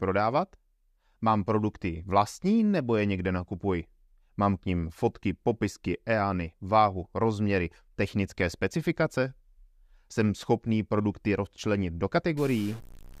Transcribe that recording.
prodávat? Mám produkty vlastní nebo je někde nakupuji? Mám k ním fotky, popisky, eány, váhu, rozměry, technické specifikace? Jsem schopný produkty rozčlenit do kategorií?